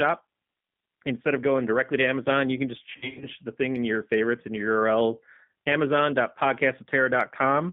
shop, instead of going directly to Amazon, you can just change the thing in your favorites and your URL, amazon.podcastofterror.com.